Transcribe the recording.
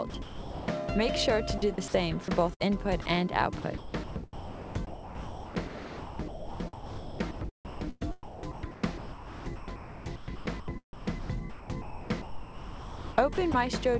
Make sure to do the same for both input and output. Open Maestro